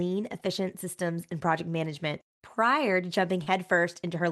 lean, efficient systems and project management prior to jumping headfirst into her